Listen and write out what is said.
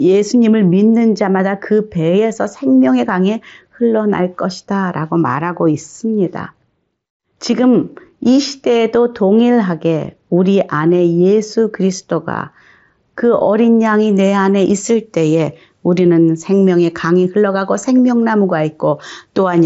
예수님을 믿는 자마다 그 배에서 생명의 강이 흘러날 것이다 라고 말하고 있습니다. 지금 이 시대에도 동일하게 우리 안에 예수 그리스도가 그 어린 양이 내 안에 있을 때에 우리는 생명의 강이 흘러가고 생명나무가 있고 또한